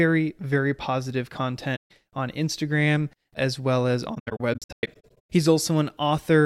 very, very positive content on Instagram as well as on their website. He's also an author,